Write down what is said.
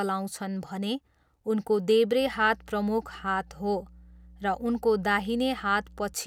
चलाउँछन् भने, उनको देब्रे हात प्रमुख हात हो र उनको दाहिने हात